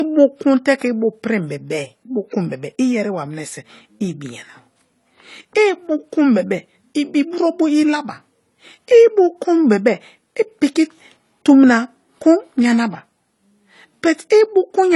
ibu kun te teke ibu-prim bebe-e iyeriwa minese i ibi yanaba but ibuku